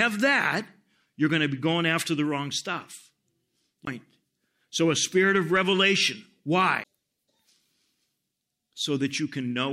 have that, you're going to be going after the wrong stuff. You're point. So, a spirit of revelation. Why? So that you can know